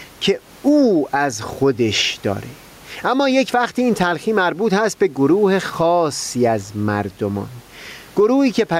که او از خودش داره اما یک وقتی این تلخی مربوط هست به گروه خاصی از مردمان گروهی که